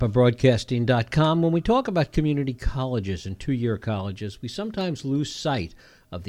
NapaBroadcasting.com. When we talk about community colleges and two year colleges, we sometimes lose sight of